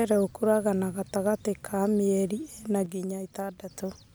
ũkũraga na gatagatĩ ka mĩeri ĩna nginya ĩtandatũ.